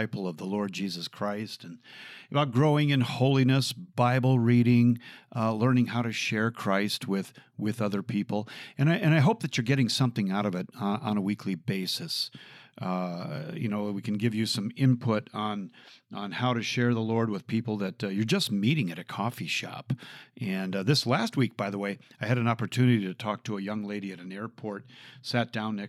of the Lord Jesus Christ, and about growing in holiness, Bible reading, uh, learning how to share Christ with, with other people. And I, and I hope that you're getting something out of it uh, on a weekly basis. Uh, you know we can give you some input on on how to share the Lord with people that uh, you're just meeting at a coffee shop. And uh, this last week, by the way, I had an opportunity to talk to a young lady at an airport. Sat down next